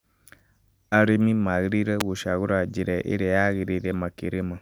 Arĩmi magĩrĩirũo gũcagũra njĩra ĩria yagĩrĩire makĩrĩa